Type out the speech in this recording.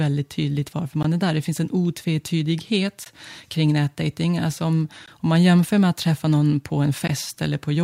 väldigt tydligt varför man är där. Det finns en otvetydighet kring nätdating. Alltså om, om man jämför med att träffa någon på en fest eller på